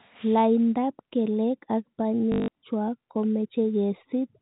Laindap kelek ak panyek chwak komeche kesit